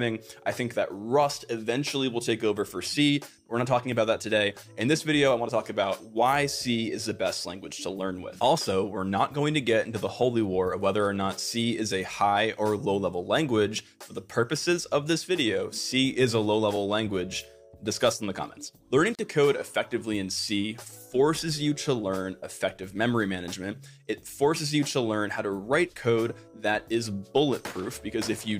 I think that Rust eventually will take over for C. We're not talking about that today. In this video, I want to talk about why C is the best language to learn with. Also, we're not going to get into the holy war of whether or not C is a high or low level language. For the purposes of this video, C is a low level language discussed in the comments. Learning to code effectively in C forces you to learn effective memory management. It forces you to learn how to write code that is bulletproof, because if you